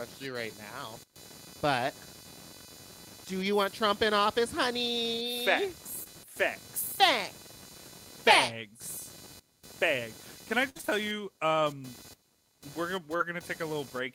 especially right now. But do you want Trump in office, honey? Facts. Facts. Facts. Facts. Facts. Can I just tell you um we're we're going to take a little break